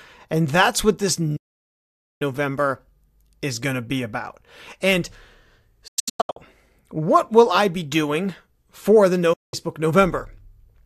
And that's what this No November is going to be about. And so, what will I be doing for the No Facebook November?